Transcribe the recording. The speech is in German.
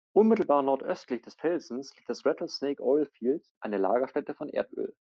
Unmittelbar nordöstlich des Felsens liegt das Rattlesnake-Oil-Field, eine Lagerstätte von Erdöl.